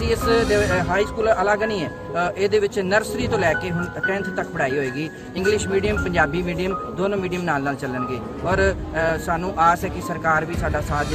ਅਸੀਂ ਇਸ high school ਅਲੱਗ ਨਹੀਂ ਹੈ ਇਹਦੇ ਵਿੱਚ ਨਰਸਰੀ ਤੋਂ ਲੈ ਕੇ ਹੁਣ 10th ਤੱਕ ਪੜ੍ਹਾਈ ਹੋਏਗੀ ਇੰਗਲਿਸ਼ ਮੀਡੀਅਮ ਪੰਜਾਬੀ ਮੀਡੀਅਮ ਦੋਨੋਂ ਮੀਡੀਅਮ ਨਾਲ ਨਾਲ ਚੱਲਣਗੇ ਔਰ ਸਾਨੂੰ ਆਸ ਹੈ ਕਿ ਸਰਕਾਰ ਵੀ ਸਾਡਾ ਸਾਥ